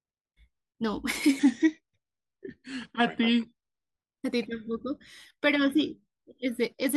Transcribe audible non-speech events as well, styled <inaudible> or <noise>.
No, <laughs> a Bueno, ti, a ti tampoco. Pero sí, ese, ese